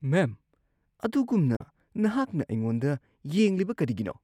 ꯃꯦꯝ ꯑꯗꯨꯒꯨꯝꯅ ꯅꯍꯥꯛꯅ ꯑꯩꯉꯣꯟꯗ ꯌꯦꯡꯂꯤꯕ ꯀꯔꯤꯒꯤꯅꯣ?